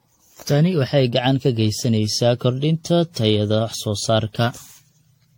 Tani waxay gacan ka geysaneysaa kordhinta tayada wax soo saarka.